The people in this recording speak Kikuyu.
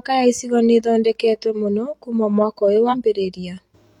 Mĩhaka ya icigo nĩ ĩthondeketwo mũno kuma mwaka ũyũ wambĩrĩria